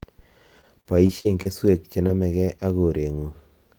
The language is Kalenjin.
Boisie keswek che nomegei ak koreng'ung